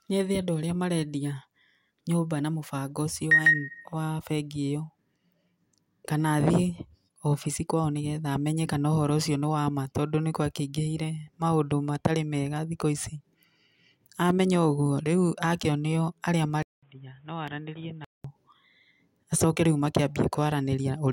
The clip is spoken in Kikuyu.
Nyethe andũ arĩa marendia nyũmba na mũbango ũcio wa bengi ĩyo, kana thiĩ wabici kwao nĩgetha menye kana ũhoro ũcio nĩ wama tondũ nĩ gwakĩingĩhire maũndũ matarĩ mega thikũ ici, amenya ũguo, rĩu akĩonio arĩa marendia, no aranĩrie nao, acoke rĩu makĩambie kwaranĩria